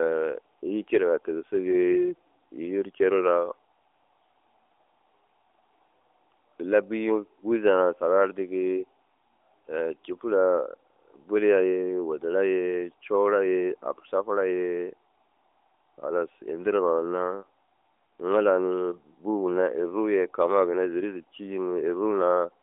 îyi cire raa tigisigii. Îyi ru cire raa wîza na saga erdigii. côfuraa guliya ye wudena ye coora ye apsafara ye. Halas ini duruma ginna ŋila ni bûu ginna irruu ye kaama ye ginna ziri zîc- cijin ni. Irruu na